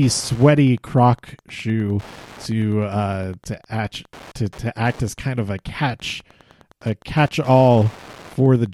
sweaty croc shoe to uh, to act to, to act as kind of a catch a catch all for the